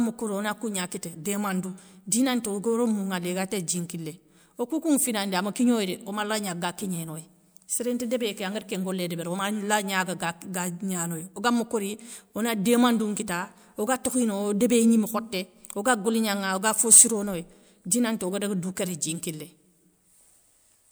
kori ona kougna kita démandou dinanti ogo rémmou nŋwala iga télé djinkilé. Okoukounŋ fina ndé ama kignoydé, omala gnaga ga kignénoy, sérénti débé ké anguér kén ngolé débéri, omala gnaga gnanoy ogam kori ona démandou nkita oga tokhini o débé gnimekhoté oga golignanŋa oga fossironoye dinanti ogadaga dou kéri dji nkilé.